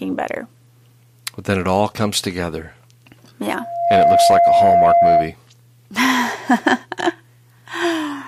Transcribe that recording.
better. But then it all comes together. Yeah and it looks like a Hallmark movie. I